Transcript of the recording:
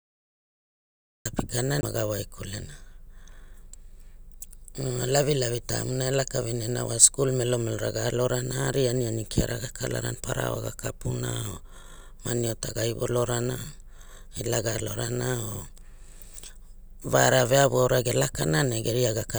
pikapikane maga waikule na lavilavi taim na e laka veniana wa skl melomelo ra ga alo rana ari anianikiana ga kalarana parawa ga kapuna or maniota ga ivolora ila ga alorana or va ara veavu wara ge lakana ne geria ga